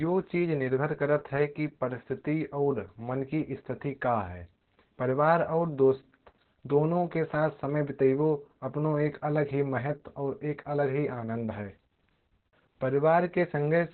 ये चीज़ निर्भर करता है कि परिस्थिति और मन की स्थिति क्या है। परिवार और दोस्तों दोनों के साथ समय बिताना अपने एक अलग ही महत्व। और एक अलग ही आनंद है परिवार के संग